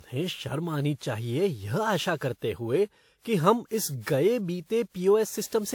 उन्हें शर्म आनी चाहिए यह आशा करते हुए कि हम इस गए बीते पी ओ एस सिस्टम